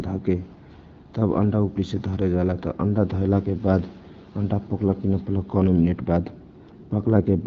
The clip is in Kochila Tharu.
डालके अन्डा रखे जाला अन्डा पाकलक की